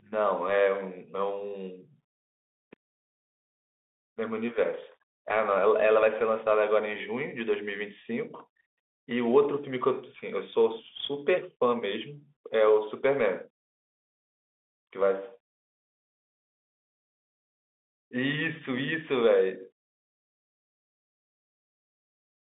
Não, é um, é um mesmo universo. Ah, não, ela, ela vai ser lançada agora em junho de 2025. E o outro filme que eu, assim, eu sou super fã mesmo é o Superman, que vai... Isso, isso, velho.